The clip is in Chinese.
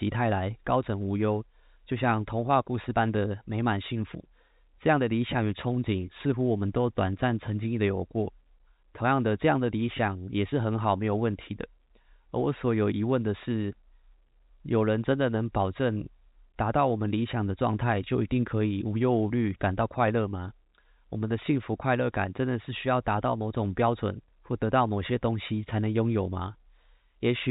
极泰来，高枕无忧。就像童话故事般的美满幸福，这样的理想与憧憬，似乎我们都短暂曾经的有过。同样的，这样的理想也是很好，没有问题的。而我所有疑问的是，有人真的能保证达到我们理想的状态，就一定可以无忧无虑，感到快乐吗？我们的幸福快乐感真的是需要达到某种标准，或得到某些东西才能拥有吗？也许